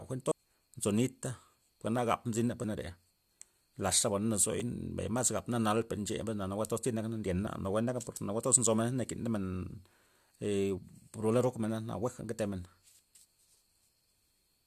jwi'a jwi'n toz nzo nita per na gap nzina pues nzina re, laxa'y nazuy mbay mas gap na nal ncheya nawue toztir ndyena nawue pues nawue toz nzomena na nakin re men ee bro lar gokmena nawueja nketemen.